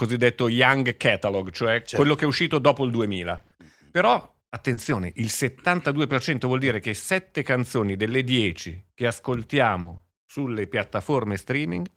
cosiddetto young catalog, cioè certo. quello che è uscito dopo il 2000. Però attenzione, il 72% vuol dire che 7 canzoni delle 10 che ascoltiamo sulle piattaforme streaming